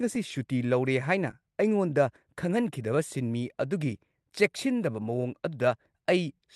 ꯉꯁꯤ ꯁꯨꯇꯤ ꯂꯧꯔꯦ ꯍꯥꯏꯅ ꯑꯩꯉꯣꯟꯗ ꯈꯪꯍꯟꯈꯤꯗꯕ ꯁꯤꯟꯃꯤ ꯑꯗꯨꯒꯤ ꯆꯦꯛꯁꯤꯟꯗꯕ ꯃꯑꯣꯡ ꯑꯗꯨꯗ ꯑꯩ